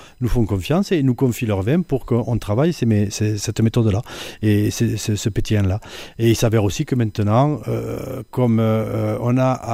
nous font confiance et nous confient leur vin pour qu'on travaille ces, mais, cette méthode-là et ce pétillant-là. Et il s'avère aussi que maintenant, comme on a